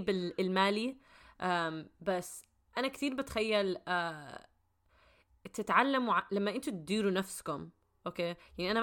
المالي بس انا كثير بتخيل آه تتعلموا ع... لما انتم تديروا نفسكم اوكي يعني انا